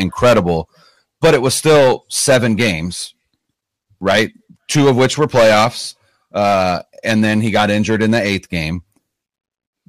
incredible. But it was still 7 games, right? Two of which were playoffs. Uh and then he got injured in the 8th game